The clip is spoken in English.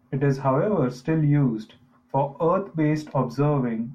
It is however still used for Earth-based observing